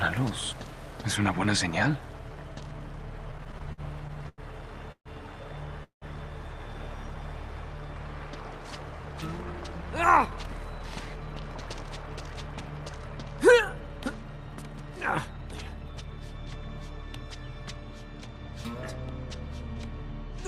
una luz. Es una buena señal. Ah,